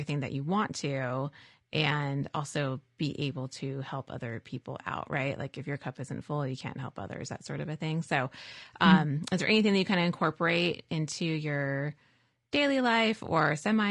everything that you want to and also be able to help other people out, right? Like if your cup isn't full, you can't help others, that sort of a thing. So, mm-hmm. um, mm-hmm. is there anything that you kind of incorporate into your daily life or semi